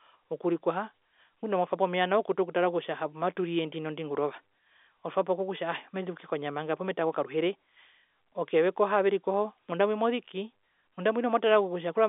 wokurikoha, ngunda amotwapo omeva nao, ookuuta okutara kutja hapo maturiye ndinondi ngurova. Otwapo kokutja, aee, meziki okanjama nga poo metaka okaruhere, okevekoha, averikoho, mundamwi moziki, mondambwi motara kutja kurama,